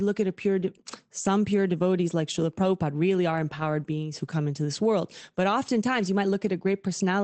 look at a pure, de- some pure devotees like Srila Prabhupada really are empowered beings who come into this world. But oftentimes you might look at a great personality